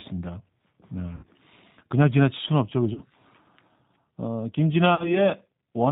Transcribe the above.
있습니다. 네. 그냥 지나칠 수는 없죠, 그죠? 어, 김진아의 One